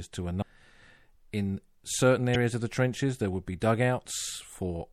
to another. In certain areas of the trenches, there would be dugouts for